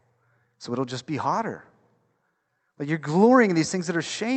So it'll just be hotter. Like you're glorying in these things that are